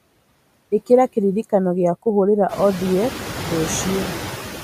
Ĩkĩra kĩririkanio gia kũhũrĩra ondiek rũciũ